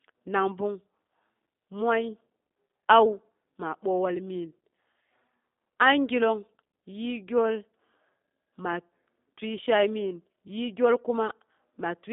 nangbung mwai, au, ma boi wal miin. Angillong, yii gyol, maa tiei shaai miin. Yii gyol kuma ma